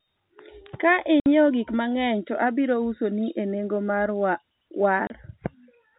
ka inyiewo gik mang'eny to abiro uso ni e nengo mar war